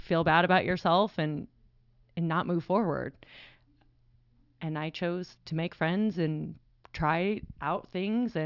feel bad about yourself and and not move forward and i chose to make friends and try out things